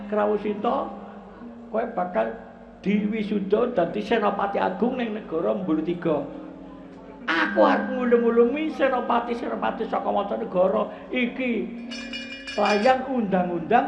Kramu Cinta kowe bakal diwisuda dadi senopati agung ning negara Mbulu tiga. aku arep ngulum-ulumi senopati-senopati saka Macanegara iki layan undang-undang